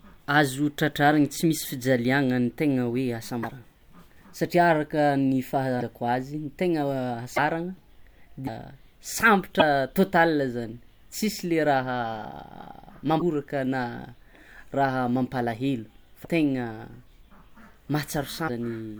azo tratrariny tsy misy fijaliàgna ny tena hoe asambarana satria araka ny fahaizako azy ny tegna hasambaragna sambatra total zany tsisy le raha mampangoraka anah raha mampalahelo fa tegna mahatsiaro zany